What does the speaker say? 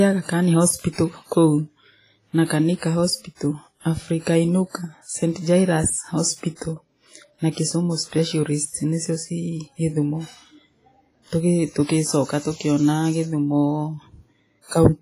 Agha khan Hospital kũu na Kannika Hospital, Africa Inuka, Saint Jairus Hospital na Kisumu Specialist, nĩcio ciĩ Gĩthumo. Tũgĩcoka tũkĩona Gĩthumo kauntĩ